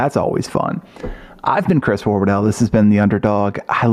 That's always fun. I've been Chris Horwedel. This has been the Underdog. I look